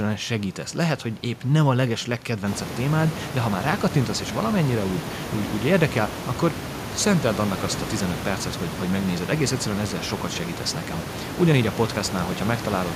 segítesz. Lehet, hogy épp nem a leges legkedvencebb témád, de ha már rákattintasz, és valamennyire úgy, úgy, úgy érdekel, akkor szenteld annak azt a 15 percet, hogy, hogy megnézed. Egész egyszerűen ezzel sokat segítesz nekem. Ugyanígy a podcastnál, hogyha megtalálod,